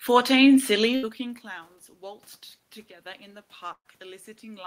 Fourteen silly looking clowns waltzed together in the park eliciting laughter